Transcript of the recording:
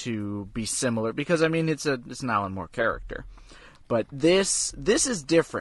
to be similar because I mean it's a it's an Alan Moore character, but this this is different